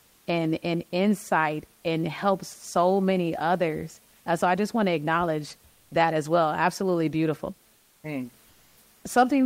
and and insight and helps so many others. Uh, so I just want to acknowledge that as well. Absolutely beautiful. Mm. Something